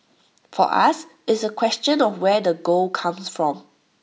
for us it's A question of where the gold comes from